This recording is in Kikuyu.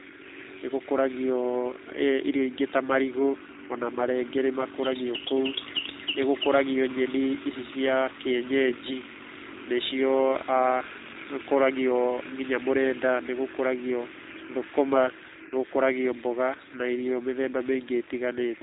Nĩ gũkũragio irio ingĩ ta marigũ, ona marenge nĩ makũragio kũu, nĩ gũkũragio nyeni ici cia kĩenyenji, nĩcio, nĩgũkũragio nginya mũrenda, nĩgũkũragio thũkũma, nĩgũkũragio mboga na irio mĩthemba mĩingĩ ĩtiganĩte.